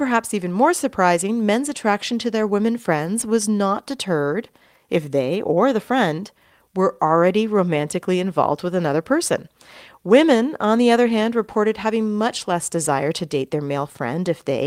perhaps even more surprising, men's attraction to their women friends was not deterred if they or the friend were already romantically involved with another person. Women, on the other hand, reported having much less desire to date their male friend if they